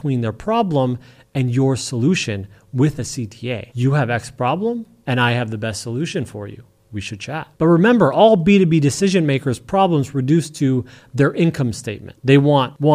between their problem and your solution with a CTA. You have X problem, and I have the best solution for you we should chat. But remember, all B2B decision makers' problems reduce to their income statement. They want